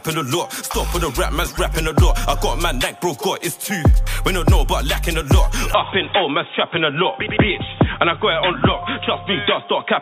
a lot. Stop with the rap man's rapping a lot. I got man neck, bro, got it's two. We don't know but lacking a lot. Up in old man's trapping a lot, bitch. And I got it on lock. Trust me, don't start capping